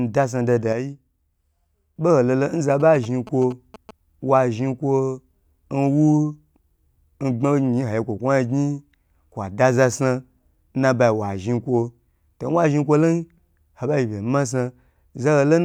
ndasna dadyi boho lolo nzaba zhi kwo wa zhn kwo nwu ndabo dadayi agye kwo kwo yan gyn kwada za sna nnabayi wa zhi kwo nwa zhn kwo lonu abagye fe ma sna zoho lonu